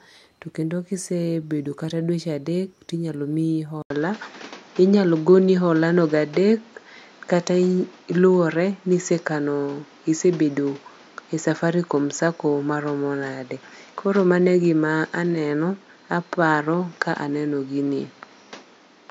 to kendo ka isebedo kata mana dweche adek to inyalo miyi hola, inyalo goni holano di adek kata liwore ni isekano isebedo e Safaricom sacco maromo nade, koro mano e gima aneno aparo ka aneno ginie